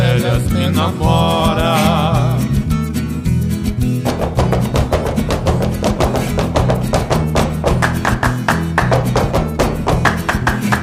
velhas me namora.